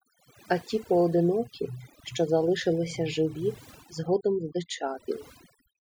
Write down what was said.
А ті поодинокі, що залишилися живі, згодом здичавіли